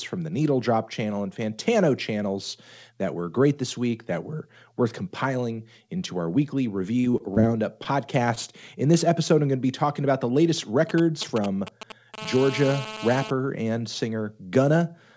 from the Needle Drop channel and Fantano channels that were great this week, that were worth compiling into our weekly review roundup podcast. In this episode, I'm going to be talking about the latest records from Georgia rapper and singer Gunna.